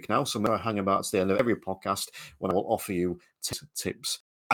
now, so make sure I hang about to the end of every podcast when will offer you Terry's tips.